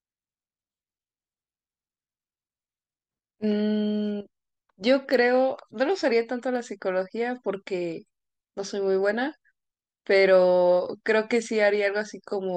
Mm, yo creo, no lo usaría tanto la psicología porque no soy muy buena, pero creo que sí haría algo así